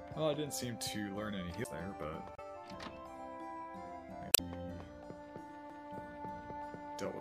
Well, I didn't seem to learn any healing there, but... I dealt with